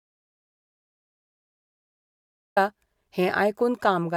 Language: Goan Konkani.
वता हें आयकून कामगारांचीं